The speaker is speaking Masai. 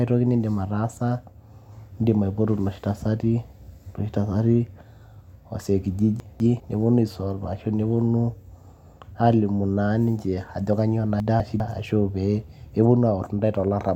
toki niidim ataasa, idim aipotu loshi tasati, loshi tasati, wazee kijiji, neponu ai solve ashu neponu, alimu na ninche ajo kanyioo na shida ashu pee, neponu aor intae tolarrabal.